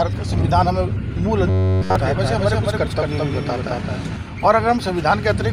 भारत का संविधान हमें मूल अधिकार देता है वैसे हमारे कुछ कर्तव्य भी बताता है और अगर हम संविधान के अतिरिक्त